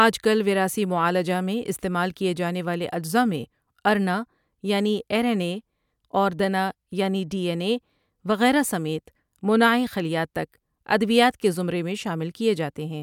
آج کل وراثی معالجہ میں استعمال کیے جانے والے اجزاء میں ارنا یعنی ایر این ایے اور دنا یعنی ڈی این ایے وغیرہ سمیت مناعی خلیات تک ادویات کے زمرے میں شامل کیے جاتے ہیں ۔